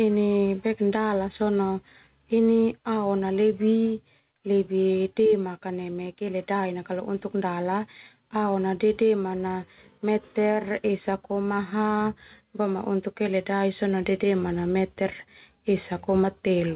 ini ndala sona ini aona lebih lebih demak neme keledai. Kalau untuk ndala aona dedema na meter esa koma ha, boma untuk keledai sona dedema na meter esa koma telu.